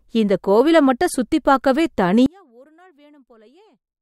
இந்த கோவில மட்டும் சுத்திப் பாக்கவே தனியா ஒரு நாள் வேணும் போலயே...